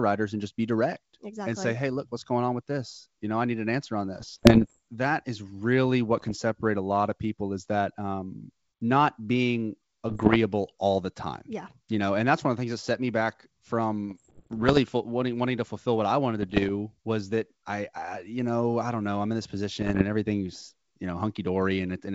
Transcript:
underwriters and just be direct exactly. and say hey look what's going on with this you know i need an answer on this and that is really what can separate a lot of people is that um not being agreeable all the time. Yeah. You know, and that's one of the things that set me back from really fu- wanting, wanting to fulfill what I wanted to do was that I, I, you know, I don't know, I'm in this position and everything's, you know, hunky dory and, it, and